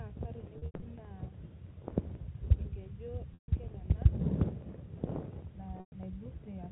aasa tenewueji enkeju enker ena natijing'a